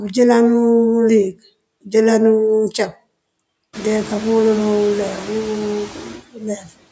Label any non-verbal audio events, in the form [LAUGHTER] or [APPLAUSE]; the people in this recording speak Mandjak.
bëënjëëlan uliyëk, bëënjëëla mëëncam mëënde kaaburan [HESITATION] ulef.